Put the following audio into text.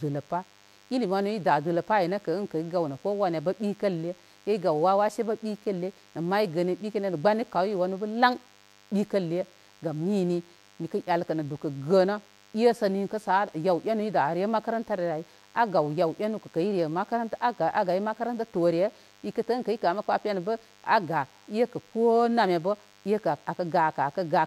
zulə pa'. Ilimi wanu i da zulə pa ay nəkə ən kə i gaw nə kowanə bə ɓikəlle i gaw nə wa wase be ɓikəlle nə may gəni ɓikənərə gbənikaw wann bə laŋ ɓikəlle. Gam nini mipə elkə nə dukə gənə esə ninkə sə a yaw enu i da re' makarantərə ay a gaw yaw enu kə ire makaranta. Agay makaranta tore ikə tə in kə i kamə kpəpinabə a ga. Ekə ko namə bə ekə akə ga kə akə gakə